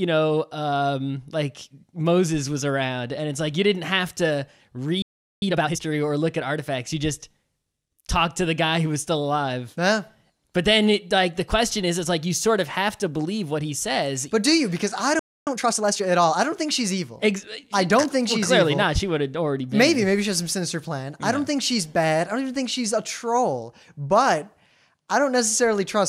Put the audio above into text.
know um like moses was around and it's like you didn't have to read about history or look at artifacts you just talked to the guy who was still alive yeah but then it, like the question is it's like you sort of have to believe what he says but do you because i don't trust celestia at all i don't think she's evil Ex i don't think well, she's clearly evil. not she would have already been maybe maybe she has some sinister plan yeah. i don't think she's bad i don't even think she's a troll but I don't necessarily trust